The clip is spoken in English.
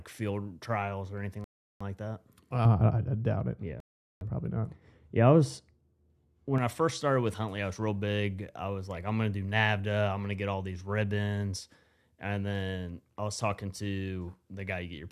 field trials or anything like that? Uh, I, I doubt it. Yeah, probably not. Yeah, I was when I first started with Huntley. I was real big. I was like, I'm gonna do NAVHDA. I'm gonna get all these ribbons. And then I was talking to the guy you get your